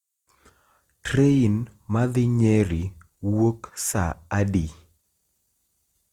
Trein madhi Nyeri wuok saa adi?